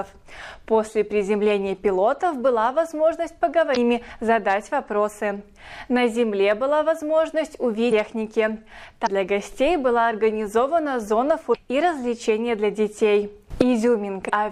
После приземления пилотов была возможность поговорить ними, задать вопросы. На земле была возможность увидеть техники. для гостей была организована зона и развлечения для детей. Изюминкой